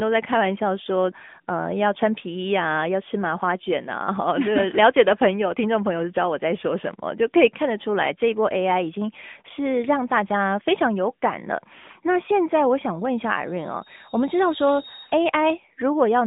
都在开玩笑说，呃，要穿皮衣啊，要吃麻花卷啊。哈，这了解的朋友、听众朋友就知道我在说什么，就可以看得出来，这一波 AI 已经是让大家非常有感了。那现在我想问一下艾瑞啊，我们知道说 AI。如果要